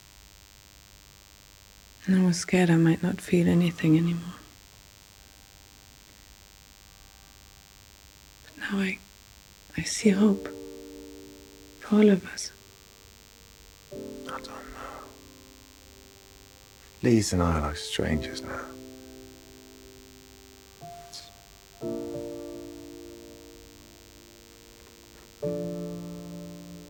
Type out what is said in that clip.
And I was scared I might not feel anything anymore. But now I, I see hope for all of us. I don't know. Lise and I are like strangers now.